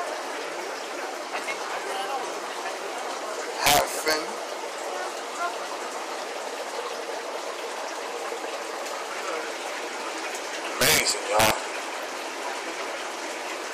amazing y'all